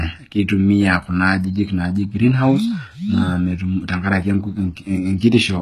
kitumiya kuna ajijik naaji greenhouse naa metum tenkaraki enkitisho